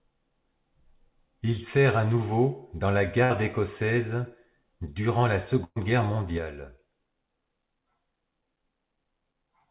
Il sert à nouveau dans la garde écossaise durant la Seconde Guerre mondiale.